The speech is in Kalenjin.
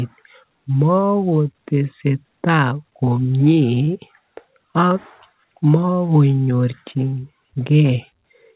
makoteseta komie ak makonyorchingei